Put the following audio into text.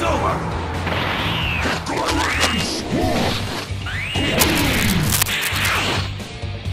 over! Get the